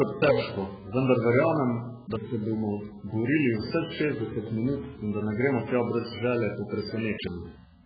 težko, vendar verjamem, da se bomo borili vseh šestdeset minut in da ne gremo tja brez želje po presenečenju.